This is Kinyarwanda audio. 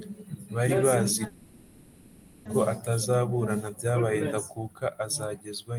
Bari bazi ko atazaburana byabaye ndakuka azagezwa